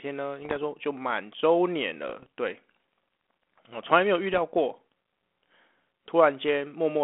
天呢，应该说就满周年了。对，我从来没有预料过，突然间默默